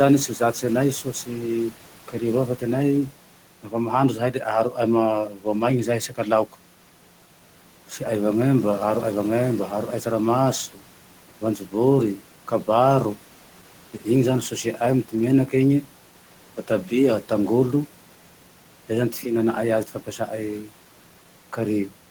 zane tsy zatsy anay sôsy kary io fa ty anay lafa mahandro zahay le aharonay voamainy zahay isaka laoky, asiaay voanemba, aharonay voanamba, aharonay tsaramaso, voajobory, kabaro le iny zane sôsinay amy ty menaky ine, vôtabia, tangolo, zay zane ty fihinanay azt fampiasanay kary io.